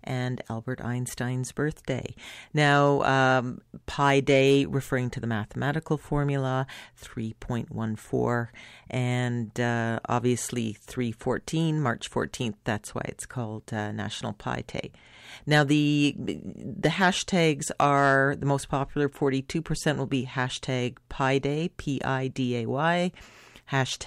and Albert Einstein's birthday. Now, um, Pi Day, referring to the mathematical formula 3.14, and uh, obviously 314, March 14th, that's why it's called uh, National Pi Day. Now, the, the hashtags are the most popular 42% will be hashtag hashtag PiDay, P I D A Y, hashtag